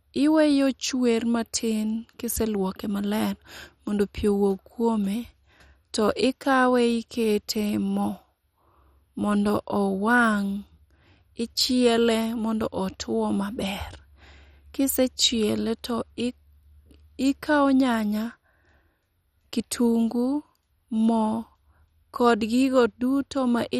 iweye ochwer matin kiselwoke maler mondo pi owuog kuome, to ikawe ikete mo mondo owang'. Ichiele mondo otuo maber, kise chiele to ikawo nyanya, kitungu, mo, kod gigo duto ma